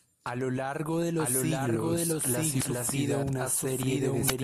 A lo largo de los siglos la ciudad sufrido una serie de desastres.